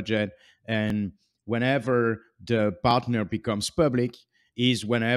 budget, and whenever the partner becomes public is whenever